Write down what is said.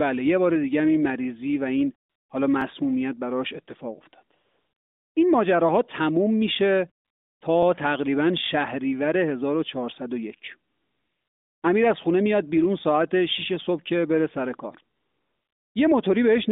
بله یه بار دیگه هم این مریضی و این حالا مسمومیت براش اتفاق افتاد این ماجراها تموم میشه تا تقریبا شهریور 1401 امیر از خونه میاد بیرون ساعت 6 صبح که بره سر کار. یه موتوری بهش